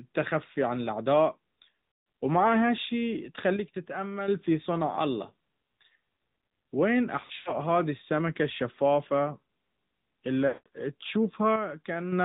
التخفي عن الأعداء ومع هالشي اتخليك تتأمل في صنع الله وين احشاء هذي السمكة الشفافة اللي تشوفها كأنها